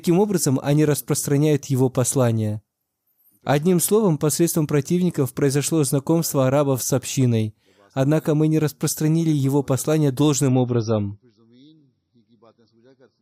таким образом они распространяют его послание. Одним словом, посредством противников произошло знакомство арабов с общиной, однако мы не распространили его послание должным образом –